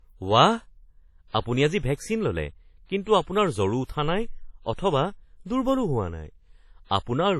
বাহ! আপুনি আজি ভেকচিন ল'লে কিন্তু আপোনাৰ জ্বৰো উঠা নাই অথবা দুৰ্বলো হোৱা নাই। আপোনাৰ